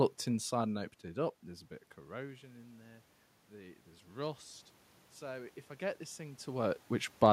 looked inside and opened it up, there's a bit of corrosion in there. The, there's rust. So if I get this thing to work, which by